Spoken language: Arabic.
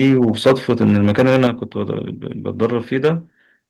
وصدفة إن المكان اللي أنا كنت بد- بتدرب فيه ده